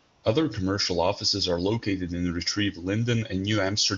Other commercial offices are located in Retrieve, Linden and New Amsterdam,